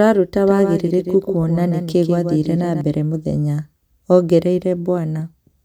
"Tũraruta wagĩrĩrĩku kuona nĩkĩĩ kwathire na mbere mũthenya,"ongereire Bw.